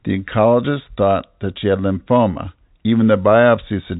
The oncologist thought that she had lymphoma. Even the biopsy